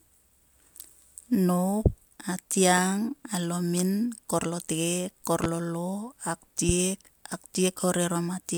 Nop, atgiang. Alomin kor lottge, korlolo. Aktiek hore orom